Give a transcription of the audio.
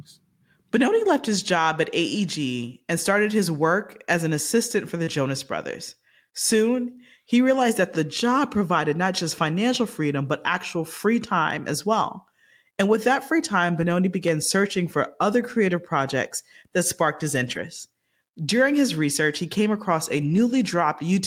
things. Benoni left his job at AEG and started his work as an assistant for the Jonas Brothers. Soon, he realized that the job provided not just financial freedom, but actual free time as well. And with that free time, Benoni began searching for other creative projects that sparked his interest. During his research, he came across a newly dropped YouTube